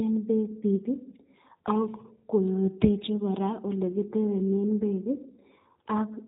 bek bik, ak koteche koraa olekiteremen bek, ak